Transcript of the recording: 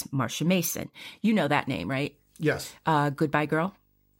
Marsha Mason. You know that name, right? Yes. Uh, Goodbye Girl?